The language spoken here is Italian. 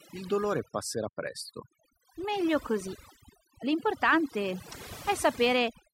il dolore passerà presto. Meglio così. L'importante è sapere